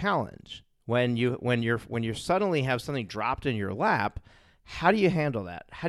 challenge when you when you're when you suddenly have something dropped in your lap? How do you handle that? How